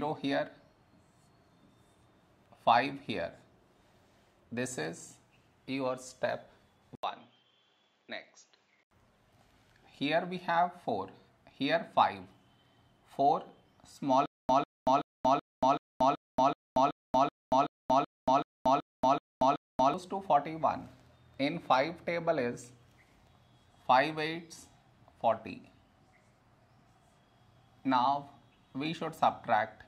here, 5 here. This is your step 1. Next. Here we have 4, here 5. 4 smaller close to 41 in 5 table is 5 eights 40. Now we should subtract,